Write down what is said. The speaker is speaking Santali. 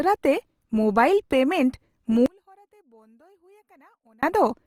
ᱩᱥᱟᱹᱨᱟᱛᱮ ᱢᱚᱵᱟᱭᱤᱞ ᱯᱮᱢᱮᱱᱴ ᱢᱩᱞ ᱦᱚᱨᱟᱛᱮ ᱵᱚᱱᱚᱫᱚᱭ ᱦᱩᱭ ᱟᱠᱟᱱᱟ ᱚᱱᱟ ᱫᱚ